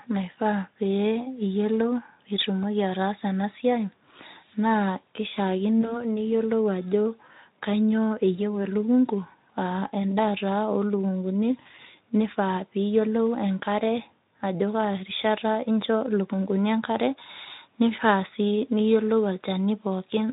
naifaa pee iyiolou pee itumoki ataasa ena siai naa kishaakino niyiolou ajo kainyioo eyieu elukungu aa endaa taa olukunguni , nifaa piyiolou ajo kaa rishata incho ilukunguni enkare, nifaa sii niyiolou olchani pookin